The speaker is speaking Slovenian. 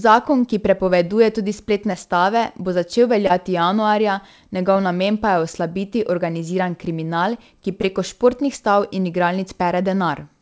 Zakon, ki prepoveduje tudi spletne stave, bo začel veljati januarja, njegov namen pa je oslabiti organiziran kriminal, ki preko športnih stav in igralnic pere denar.